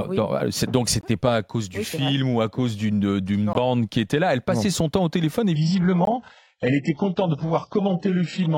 donc c'était pas à cause du film ou à cause d'une bande qui était là. Elle passait son temps au téléphone et visiblement, elle était contente de pouvoir commenter le film en